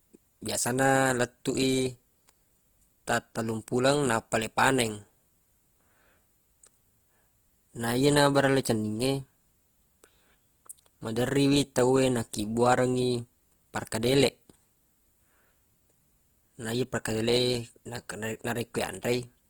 biasanna lettu i ta tellumpuleng nappa le paneng na yena barelle cenningnge maderri wi tawwe nakkibuarengngi perkedeleq na iyye perkedeleq e narekko yanre i